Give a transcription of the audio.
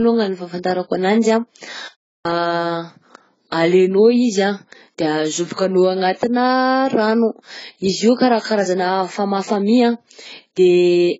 alongany ny fahanfantarako ananjy anh, alainao izy anh de azobokanao agnatinà rano. _x000D_ Izy io karaha karazana famafa mi anh de